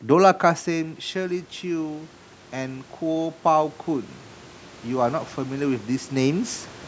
Dollah Kassim Shirley Chew and Kuo Pao Kun you are not familiar with these names